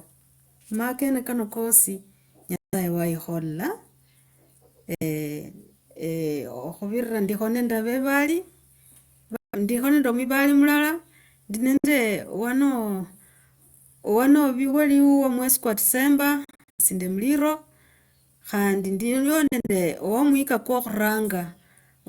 Ma kenaka kosi nyasaye waikholila eeh eeh khuvira ndikho nende avevali, ndikho nende omwivali mulala, ndi nende wanoo wanovuliue mwezi kwa december. Masinde muliro khandi ndilio nende wo omwika kwa khuranga,